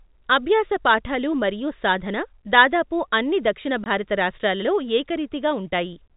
అభ్యాస పాఠాలు మరియు సాధన, దాదాపు అన్ని దక్షిణ భారత రాష్ట్రాలలో ఏకరీతిగా ఉంటాయి.